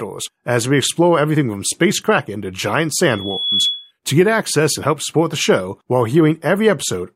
as we explore everything from space kraken to giant sandworms. To get access and help support the show while hearing every episode